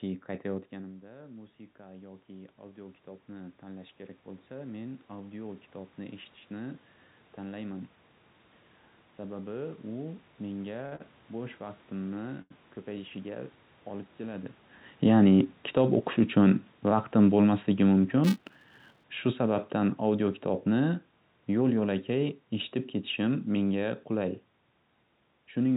qaytayotganimda musiqa yoki audiokitobni tanlash kerak bo'lsa, men audiokitobni eshitishni tanlayman. Sababi u menga bo'sh vaqtimni ko'payishiga olb keladi. Ya'ni kitob o'qish uchun vaqtim bo'lmasligi mumkin. Shu sababdan audiokitobni yo'l-yo'lakay eshitib ketishim menga qulay. Shuning